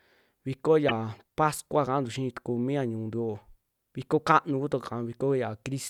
viko yaa pascua ka'antu xii tuku miya ñu'un ntuo, viko kanu kutuaka, viko ya cristo,